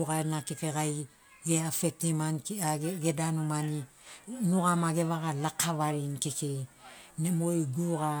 gurugana kika gai e afectimani gedanumani nugama evagalakavarini kekei mogeri guruga